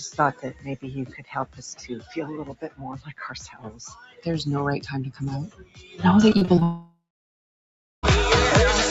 just thought that maybe you could help us to feel a little bit more like ourselves. There's no right time to come out. Know that you belong.